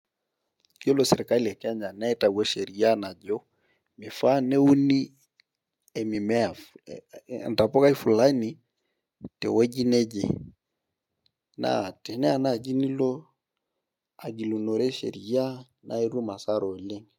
Iyiolo sirkali e Kenya nitayio Sheria naji, mifaa neuni e mimea entapukai Fulani, te wueji neje, naa teneya naaji nilo agilunore sheria naa itum asara oleng.